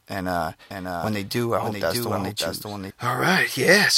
and uh, when they do, I hope that's the one they choose. All right, yeah.